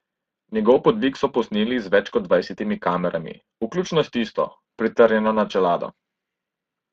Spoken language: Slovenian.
Njegov podvig so posneli z več kot dvajsetimi kamerami, vključno s tisto, pritrjeno na čelado.